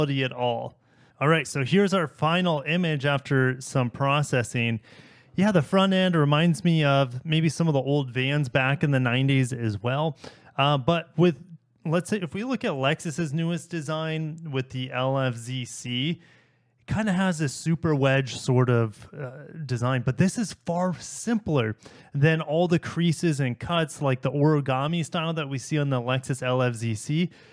at all? All right, so here's our final image after some processing. Yeah, the front end reminds me of maybe some of the old vans back in the 90s as well. Uh, but with, let's say, if we look at Lexus's newest design with the LFZC, kind of has this super wedge sort of uh, design, but this is far simpler than all the creases and cuts like the origami style that we see on the Lexus LFZC.